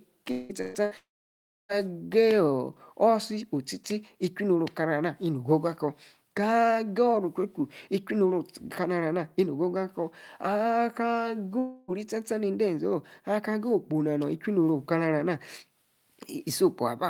wacha cha. ageye oor tehi otchitchi chui noru okanaro ana, inogogo akoor. Akah gaye ora ochuochu itchui noru ocana'ro ana inogogo akoor. orori wa cha cha aaakah gayoor ovori nieisendeor, akaah gayokpo ina hong íchui noru okanaro ana, isi expo aba